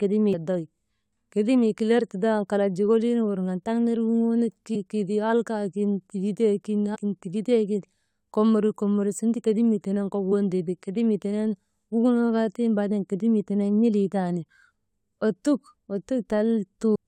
kedimii todowi, kedimii kiler todow waŋgu kalak jokolin wurŋan, taŋ ner wuŋoo kidi, kidi alka kin, tigidey kin kin wigide kin, komori, komori sun ti kedimii tenee nu kok wukon tee ti, kidimii tenen wukunoo kaa kedimii tenen tiŋ baaden n̰elii tan ottuk, ottuk tal tur,